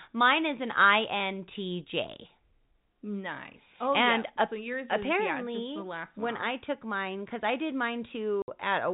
mine is an INTJ. Nice. Oh, and yeah. so yours is, apparently yeah, the last one. when I took mine because I did mine too at a